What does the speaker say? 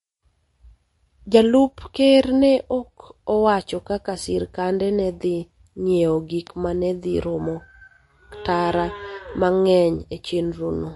Jalup Ker ne ok owacho kaka sirkande ne dhi ng�iewo gik ma ne dhi romo tara mang�eny e chenrono.